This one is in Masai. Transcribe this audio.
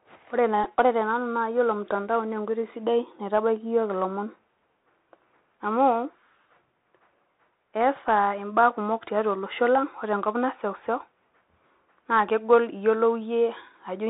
Ore tenanu naa iyiolo mtandao naa enkoitoi sidai naitabaki iyiok ilomon amu easa imbaa kumok tiatua olosho lang' o tenkop naseuseu, naa kegol iyolou iyie ajo